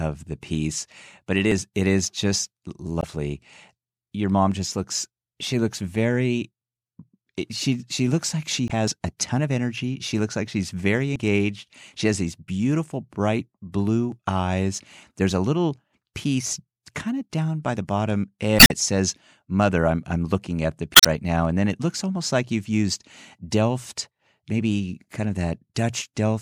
of the piece, but it is it is just lovely. Your mom just looks she looks very she she looks like she has a ton of energy. She looks like she's very engaged. She has these beautiful bright blue eyes. There's a little piece kind of down by the bottom edge that says mother. I'm, I'm looking at the right now. And then it looks almost like you've used Delft maybe kind of that Dutch Delft